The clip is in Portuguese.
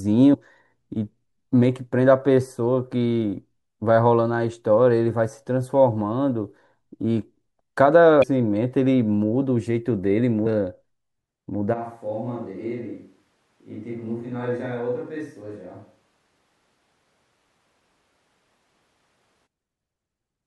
bonzinho e meio que prende a pessoa que vai rolando a história, ele vai se transformando e cada acontecimento ele muda o jeito dele, muda, muda a forma dele e, tipo, no final ele já é outra pessoa, já.